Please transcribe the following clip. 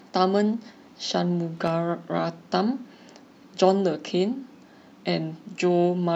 Tharman Shanmugaratnam John Le Cain and Jo